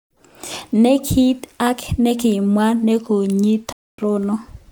Ne kit age nekimwa nekonyitot Rono.